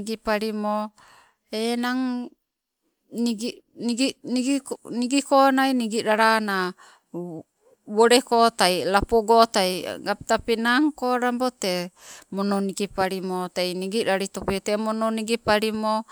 nigipalimo enang nigi nigi nigi nigikonai nigilalana, wolekotai lapo goita agabeta penna ko labo tee mono nigipalimo tei nigilalitope tee mono nigipalimo